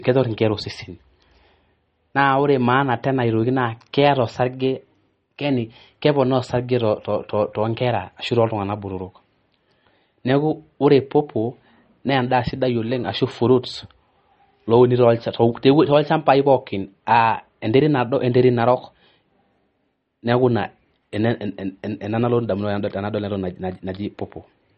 inkera osesen. Naa ore maana aitoki naa keeta osarge yaani keponaa osarge too nkera arashu too tunganak botorok. Neeku ore popo naa endaa sidai oleng' ashu fruits loo uni toochambai pookin aa enterit nado oo nterit narok neeku ena nalotu indamunot tenadol ena toki naji popo.